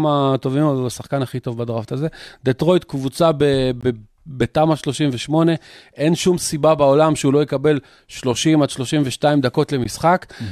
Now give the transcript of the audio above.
כמה טובים, אבל הוא השחקן הכי טוב בדראפט הזה. דטרויט קבוצה בתמ"א 38, אין שום סיבה בעולם שהוא לא יקבל 30 עד 32 דקות למשחק,